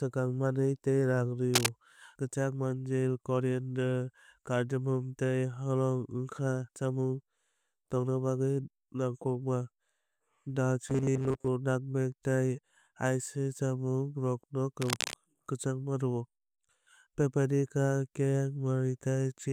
swkang mwnwi tei rang rw o. Kwchak mwng jil koriander kardamom tei hlwng wngkha chamung tongna bagwi nangkukma. Darchini luku nutmeg tei anise chámungrokno kwchang rwo. Paprika kayen mwng tei